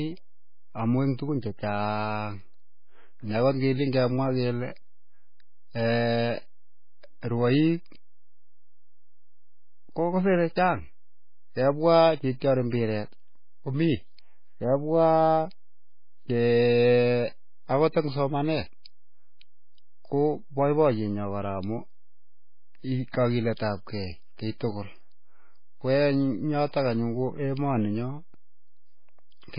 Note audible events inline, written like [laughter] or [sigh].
amu eng' tukun chechaang ne akot ke leen ke mwaa ke le [hesitation] rwoiik ko kosere, chaang, ke pwaa che ityori mbireet, ko mii, ke pwaa chee akot eng' somanet ko poipoyeet nyo kora amu ii kakiilet ap kei kiy tukul, ko anyun yotok anyun ko emoni nyoo ke